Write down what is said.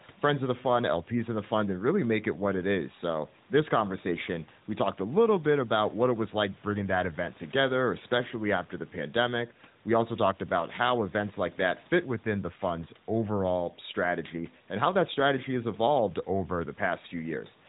friends of the fund, LPs in the fund, and really make it what it is. So, this conversation, we talked a little bit about what it was like bringing that event together, especially after the pandemic. We also talked about how events like that fit within the fund's overall strategy and how that strategy has evolved over the past few years.